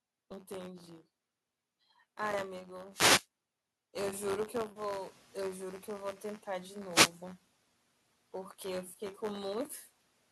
Entendi. Ai, amigo. Eu juro que eu vou, eu juro que eu vou tentar de novo, porque eu fiquei com muito,